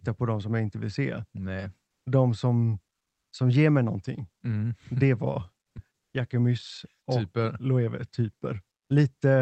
på de som jag inte vill se. Nej. De som, som ger mig någonting. Mm. Det var Jacquemus och typer. Loewe, typer. Lite